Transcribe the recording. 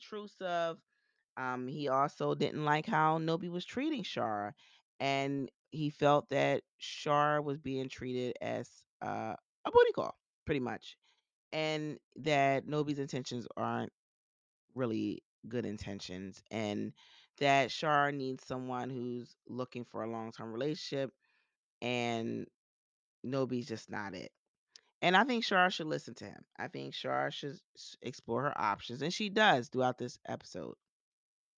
intrusive. Um, he also didn't like how Nobi was treating Shar, and he felt that Shar was being treated as uh, a booty call, pretty much, and that Nobi's intentions aren't really good intentions. And that Shar needs someone who's looking for a long term relationship, and Nobi's just not it. And I think Shar should listen to him. I think Shar should explore her options, and she does throughout this episode.